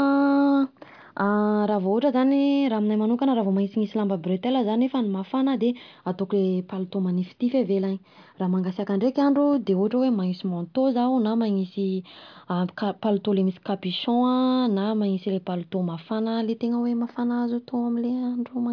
an, raha vao ohatra zany raha aminahy manokana manisinisy bretel za nefany mafana, de ataoko palitao manifitify ivelany, raha mangasiaka ndreka andro de ohatra hoe manisy manteau zaho na manisy palitao le misy capuchon an, na manisy le palitao mafana, le tegna hoe mafana azo amle andro